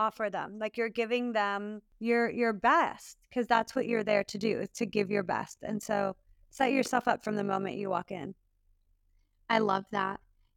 offer them, like you're giving them your your best because that's what you're there to do is to give your best. And so set yourself up from the moment you walk in. I love that.